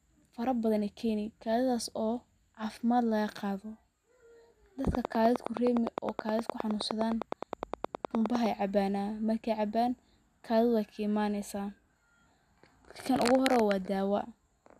farabadha yeey keni kaadhidhaas oo caafimad lagaqaadho. Dadka kaadhid kureebmi oo kuxanunnsadhan qunbaha yeey cabaana marka ey cabaan kadhidha wey kaimaneysa, kan uguhore waa daawa.